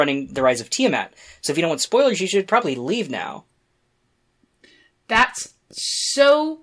running The Rise of Tiamat. So if you don't want spoilers, you should probably leave now. That's so,